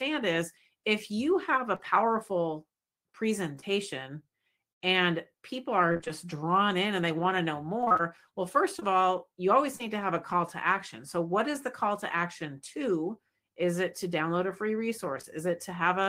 is if you have a powerful presentation and people are just drawn in and they want to know more well first of all you always need to have a call to action so what is the call to action to is it to download a free resource is it to have a